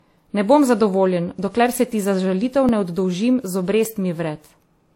Ne bom zadovoljen, dokler se ti za žalitev ne oddolžim z obrestmi vred.